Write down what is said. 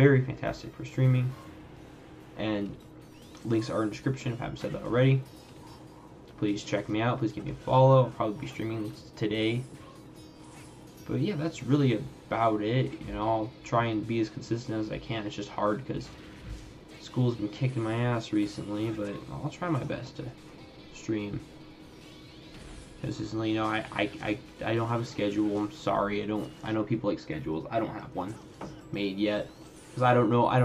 very fantastic for streaming. And links are in description if I haven't said that already. Please check me out. Please give me a follow. I'll probably be streaming today. But yeah, that's really about it. You know, I'll try and be as consistent as I can. It's just hard because school's been kicking my ass recently, but I'll try my best to stream because you know, I, I, I, I don't have a schedule. I'm sorry. I don't. I know people like schedules. I don't have one made yet. Because I don't know. I